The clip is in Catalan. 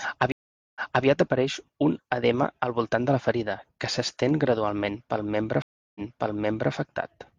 Aviat apareix un edema al voltant de la ferida, que s'estén gradualment pel membre afectat.